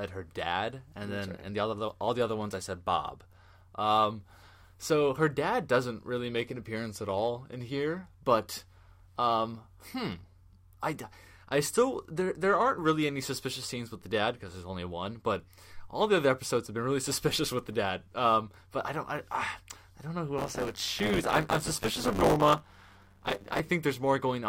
her dad, and then right. and the other all the other ones I said Bob. Um, so her dad doesn't really make an appearance at all in here, but um, hmm, I, I still there there aren't really any suspicious scenes with the dad because there's only one, but all the other episodes have been really suspicious with the dad. Um, but I don't I, ah, I don't know who else I would choose. I'm I'm suspicious of Norma. I I think there's more going